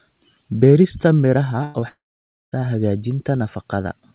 Beerista miraha waxay hagaajinta nafaqada.